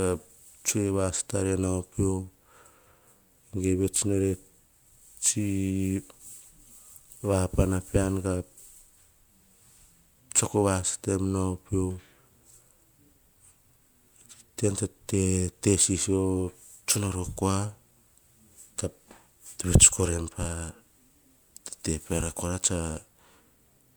ka tsoe vasata tara nao pio, ge vets nore tsi vapana pean ka tsiako kua ka vet koraim pa tete piara tsa